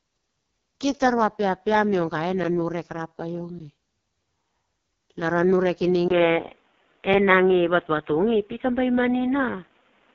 kir tar va piapiam iongae na nurek rap ka ionge, lar a niurek ininge enang i vatvatungi i pi kamba i manina.